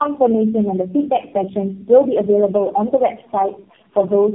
information on the feedback sessions will be available on the website for those